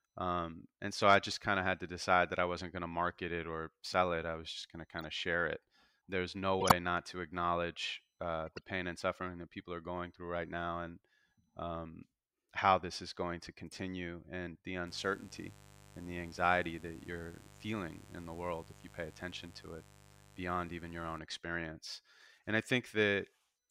Um, and so I just kind of had to decide that I wasn't going to market it or sell it. I was just going to kind of share it. There's no way not to acknowledge uh, the pain and suffering that people are going through right now, and um, how this is going to continue, and the uncertainty and the anxiety that you're feeling in the world if you pay attention to it beyond even your own experience. And I think that